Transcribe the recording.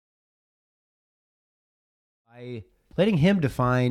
that you see in this lifestyle by letting him define